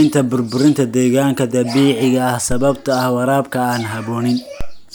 burburinta deegaanka dabiiciga ah sababtoo ah waraabka aan habboonayn.